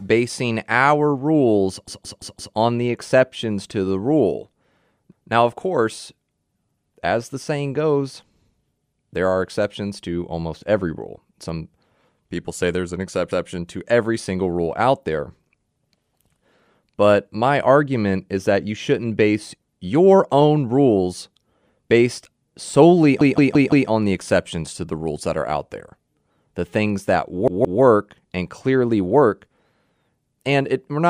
basing our rules on the exceptions to the rule. Now, of course, as the saying goes, there are exceptions to almost every rule. Some people say there's an exception to every single rule out there. But my argument is that you shouldn't base your own rules based solely on the exceptions to the rules that are out there, the things that work and clearly work. And it, we're